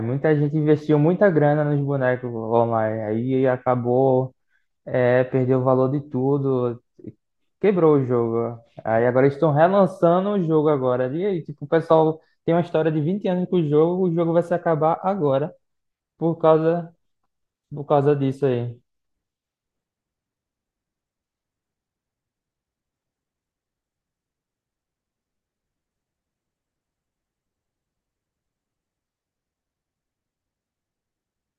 muita gente investiu muita grana nos bonecos online. Aí acabou, é, perdeu o valor de tudo, quebrou o jogo. Aí agora eles estão relançando o jogo agora. E aí, tipo, o pessoal tem uma história de 20 anos com o jogo, o jogo vai se acabar agora por causa, por causa disso aí.